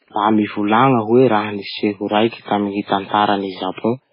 Mba mivolagna hoe raha-niseho raiky tamy gny tantaran'i Japon?